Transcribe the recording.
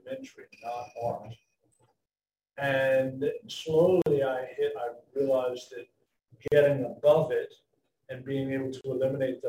documentary, not art. And slowly I hit, I realized that getting above it and being able to eliminate the